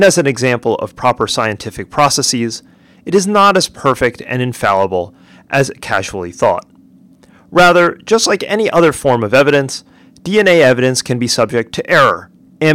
as an example of proper scientific processes, it is not as perfect and infallible as casually thought. Rather, just like any other form of evidence, DNA evidence can be subject to error,